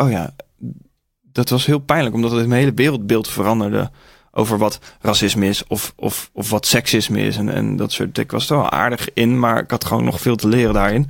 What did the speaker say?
oh ja, dat was heel pijnlijk. Omdat het mijn hele wereldbeeld veranderde over wat racisme is of, of, of wat seksisme is. En, en dat soort, ik was er wel aardig in, maar ik had gewoon nog veel te leren daarin.